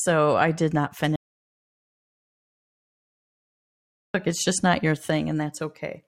So I did not finish book, it's just not your thing, and that's okay.